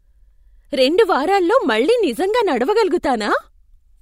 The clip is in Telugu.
రెండు వారాల్లో మళ్ళీ నిజంగా నడవగలుగుతానా?